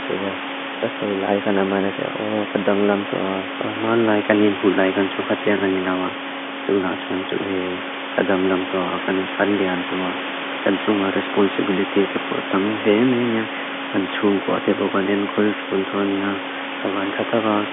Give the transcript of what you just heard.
prakaswaya, kaswaya laikana maina saya, o ka danglam toa, fa maan laikaniin hu laikan chukatia nga nilawa. Tuna chuan chuhi, ka danglam toa, ka niin kan lian toa. Tan chunga responsability te pua tam le me niya, kan chunga kua te pua kaniin gulchul toa niya. Haba nchata ka